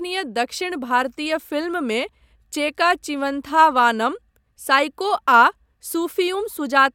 दक्षिण भारतीय फिल्ममे चेका चिवंथा वानम, साइको आ सूफियुम सुजातायम